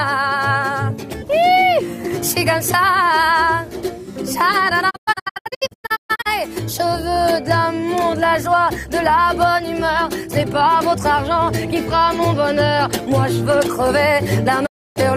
Je suis comme ça. Je d'amour, de la joie, de la bonne humeur. C'est pas votre argent qui fera mon bonheur. Moi je veux crever la sur